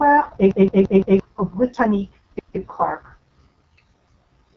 victoire est revenue au Britannique David Clarke.